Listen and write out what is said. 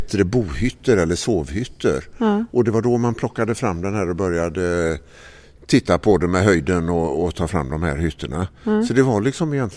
bohytter eller sovhytter. Ja. Och det var då man plockade fram den här och började titta på det med höjden och, och ta fram de här hytterna. Mm. Så det var liksom egentligen